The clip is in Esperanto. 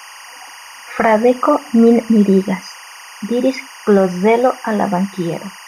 Fradeko min mirigas, diris Klozelo al la bankiero.